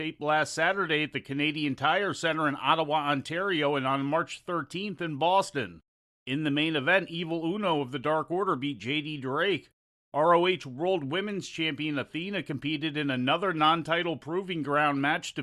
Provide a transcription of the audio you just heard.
taped last Saturday at the Canadian Tire Center in Ottawa, Ontario, and on March 13th in Boston. In the main event, Evil Uno of the Dark Order beat JD Drake. ROH World Women's Champion Athena competed in another non title proving ground match,